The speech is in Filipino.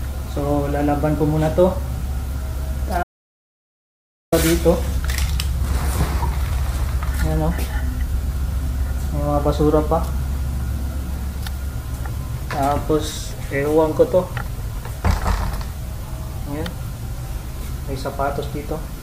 So lalaban ko muna 'to. Tapos dito. Ano? may mga basura pa tapos ewan ko to Ayan. may sapatos dito